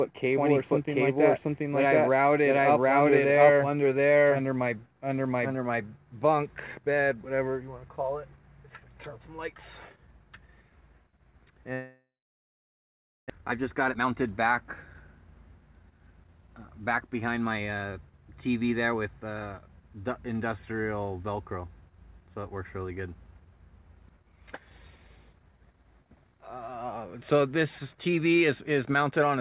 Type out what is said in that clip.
20 foot cable or something like that that I've routed up under there, under my under my bunk bed, whatever you want to call it. Turn on some lights and I've just got it mounted back uh, back behind my uh, TV there with uh, industrial velcro so it works really good uh, so this TV is, is mounted on